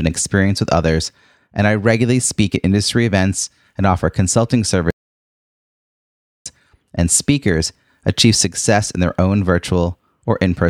and experience with others, and I regularly speak at industry events and offer consulting services and speakers achieve success in their own virtual or in